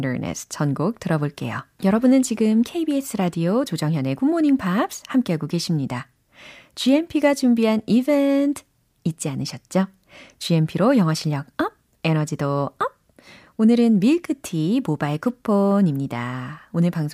Tenderness 전곡 들어볼게요. 여러분은 지금 KBS 라디오 조정현의 굿모닝 팝스 함께하고 계십니다. GMP가 준비한 이벤트 잊지 않으셨죠? GMP로 영어 실력 업, 에너지도 업! 오늘은 밀크티 모바일 쿠폰입니다. 오늘 방송